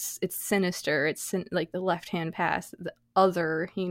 it's sinister. It's sin- like the left hand pass, the other, you know,